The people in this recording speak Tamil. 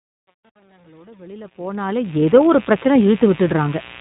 சொந்த பந்தங்களோட வெளியில போனாலே ஏதோ ஒரு பிரச்சனை இழுத்து விட்டுறாங்க.